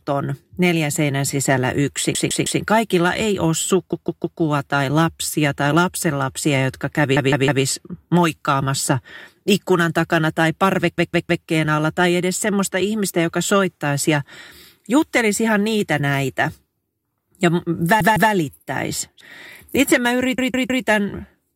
neljän seinän sisällä yksin. Kaikilla ei ole sukua tai lapsia tai lapsenlapsia, jotka kävis moikkaamassa ikkunan takana tai parvekkeen alla tai edes semmoista ihmistä, joka soittaisi ja juttelisi ihan niitä näitä ja välittäisi. Itse mä yritän